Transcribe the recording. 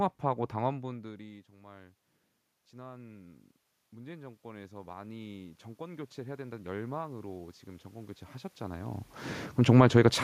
통합하고 당원분들이 정말 지난 문재인 정권에서 많이 정권 교체를 해야 된다는 열망으로 지금 정권 교체를 하셨잖아요. 그럼 정말 저희가